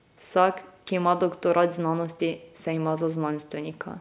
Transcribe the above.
Vsak, ki ima doktorat znanosti, se ima za znanstvenika.